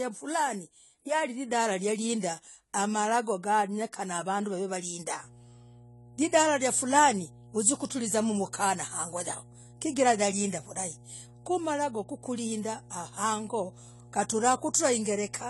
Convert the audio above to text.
lafulani yalilindalah yalindah, yamalagoo yenyekena vanduu wavalindah lindalah lafulani muzie mtrinze hirah mkarii hang'oo yavooo chigirah walinda vulai ku malagoo kulindaa hang'oo katrah kutrah ingerekah